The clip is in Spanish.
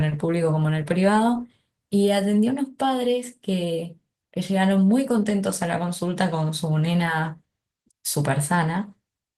el público como en el privado, y atendió a unos padres que, que llegaron muy contentos a la consulta con su nena súper sana,